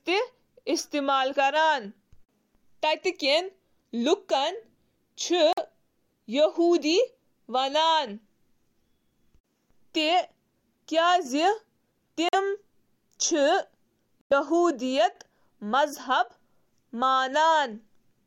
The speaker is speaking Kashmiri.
تعلق تھوان تہٕ تارکین وطن تہٕ صہیونی تحریکچ یہودی تٲریخس منٛز چِھ جڑتھ۔ اسرائیلی ثقافتس منٛز چُھ اکھ اجتماعی معاشرٕ موجود یتھ منٛز گروپ، خاص طورس پیٹھ خاندان، پننن انفرادی ارکانن کھوتہٕ زیادٕ قدر چِھ تھوان۔